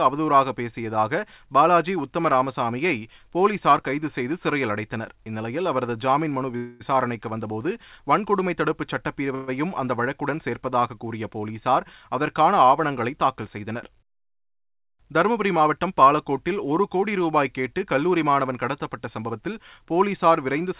அவதூறாக பேசியதாக பாலாஜி உத்தம ராமசாமியை போலீசார் கைது செய்து சிறையில் அடைத்தனர் இந்நிலையில் அவரது ஜாமீன் மனு விசாரணைக்கு வந்தபோது வன்கொடுமை தடுப்புச் சட்டப்பிரிவையும் அந்த வழக்குடன் சேர்ப்பதாக கூறிய போலீசார் அதற்கான ஆவணங்களை தாக்கல் செய்தனர் தருமபுரி மாவட்டம் பாலக்கோட்டில் ஒரு கோடி ரூபாய் கேட்டு கல்லூரி மாணவன் கடத்தப்பட்ட சம்பவத்தில் போலீசார் விரைந்து